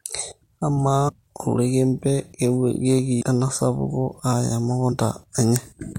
amaa oloikembe keiwuagieki tenasapuku ayaa emukunta enye